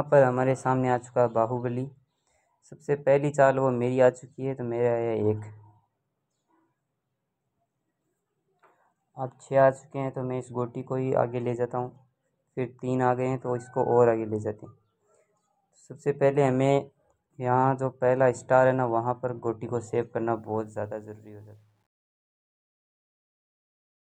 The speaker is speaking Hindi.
पर हमारे सामने आ चुका है बाहुबली सबसे पहली चाल वो मेरी आ चुकी है तो मेरा है एक अब छः आ चुके हैं तो मैं इस गोटी को ही आगे ले जाता हूँ फिर तीन आ गए हैं तो इसको और आगे ले जाते हैं सबसे पहले हमें यहाँ जो पहला स्टार है ना वहाँ पर गोटी को सेव करना बहुत ज़्यादा ज़रूरी हो जाता है